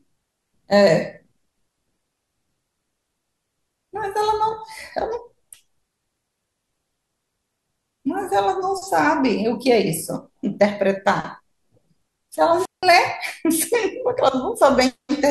É, mas ela não, ela- mas ela não sabe o que é isso, interpretar. Se ela lê, sim, porque ela não sabe